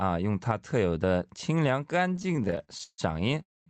啊，用他特有的清凉干净的嗓音，